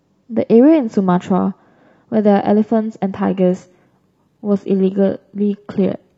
the area in Sumatra where there elephants and tigers was illegally clear